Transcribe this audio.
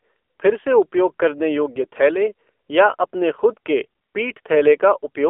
फिर से उपयोग करने योग्य थैले या अपने ख़ुद के पीठ थैले का उपयोग